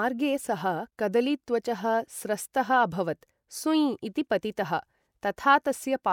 मार्गे सः कदलीत्वचः स्रस्तः अभवत्। सुय्ँ! इति पतितः, तथा तस्य